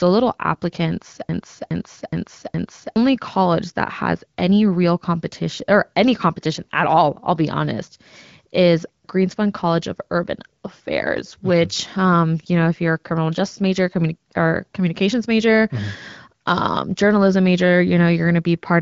little applicants only college that has any real competition or any competition at all, I'll be honest, is Greenspun College of Urban Affairs, mm-hmm. which, mm-hmm. um, you know, if you're a criminal justice major communi- or communications major, mm-hmm um, journalism major, you know, you're going to be part